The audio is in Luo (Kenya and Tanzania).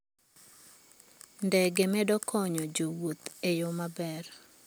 Ndege medo konyo jowuoth e yo maber.